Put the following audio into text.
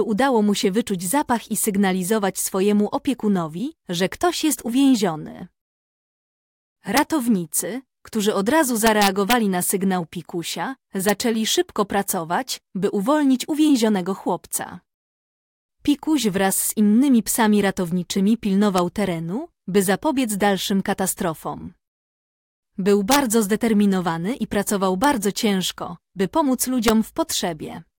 udało mu się wyczuć zapach i sygnalizować swojemu opiekunowi, że ktoś jest uwięziony. Ratownicy, którzy od razu zareagowali na sygnał pikusia, zaczęli szybko pracować, by uwolnić uwięzionego chłopca. Pikuś wraz z innymi psami ratowniczymi pilnował terenu, by zapobiec dalszym katastrofom. Był bardzo zdeterminowany i pracował bardzo ciężko, by pomóc ludziom w potrzebie.